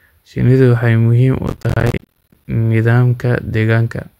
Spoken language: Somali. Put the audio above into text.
Shinnidu waxay muhiim u tahay nidaamka deegaanka.